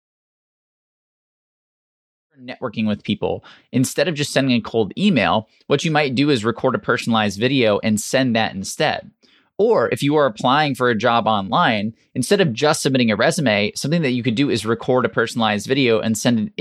of the job search. So, for example, if you are networking with people, instead of just sending a cold email, what you might do is record a personalized video and send that instead. Or if you are applying for a job online, instead of just submitting a resume, something that you could do is record a personalized video and send it